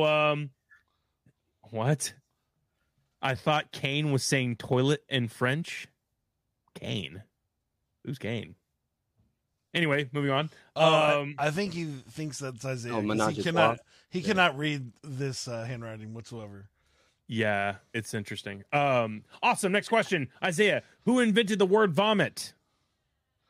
um, what? I thought Kane was saying toilet in French. Kane, who's Kane? Anyway, moving on. Uh, um, I, I, think he thinks that's Isaiah. Oh, he cannot. He yeah. cannot read this uh, handwriting whatsoever. Yeah, it's interesting. Um, awesome. Next question, Isaiah. Who invented the word vomit?